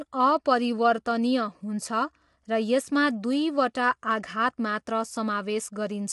अपरिवर्तनीय हुन्छ र यसमा दुईवटा आघात मात्र समावेश गरिन्छ।